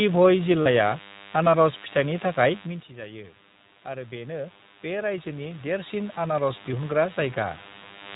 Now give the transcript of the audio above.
री-भ'ई जिल्लाअ आनारस फिथाइनि थाखाय मिन्थिजायो आरो बेनो बे राइजोनि देरसिन आनारस दिहुनग्रा जायगा।